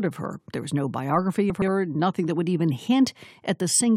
of her. There was no biography of her, nothing that would even hint at the singular